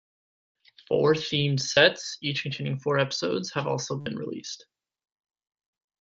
Four themed sets, each containing four episodes, have also been released.